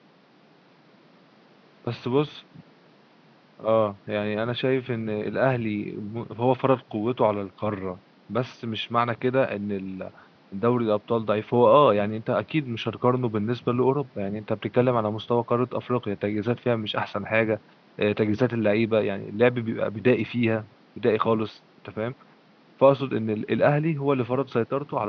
بس بص اه يعني انا شايف ان الاهلي م- هو فرض قوته على القاره بس مش معنى كده ان ال- دوري الابطال ضعيف هو اه يعني انت اكيد مش هتقارنه بالنسبه لاوروبا يعني انت بتتكلم على مستوى قاره افريقيا تجهيزات فيها مش احسن حاجه آه، تجهيزات اللعيبه يعني اللعب بيبقى بدائي فيها بدائي خالص انت فاهم فاقصد ان ال- الاهلي هو اللي فرض سيطرته على